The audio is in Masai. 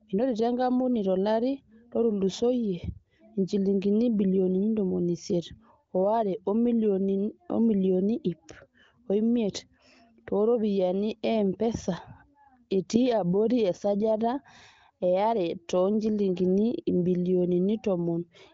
Enotito enkampuni tolari lotulusoyia injilingini ibilioni ntomoni isiet o are o milioni iip omiet tooropiyiani e mpesa, etii abori esajati e are too njilingini ibilioni ntomon